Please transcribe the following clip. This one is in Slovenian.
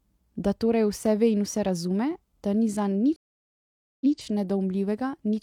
Da torej vse ve in vse razume, da ni zanj nič nič nedoumljivega,